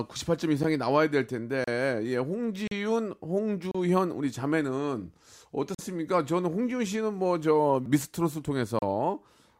98점 이상이 나와야 될 텐데 예, 홍지윤, 홍주현 우리 자매는 어떻습니까? 저는 홍지윤 씨는 뭐 저 미스트롯을 통해서